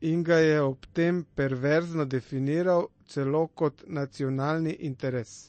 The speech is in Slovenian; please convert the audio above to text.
In ga je ob tem perverzno definiral celo kot nacionalni interes!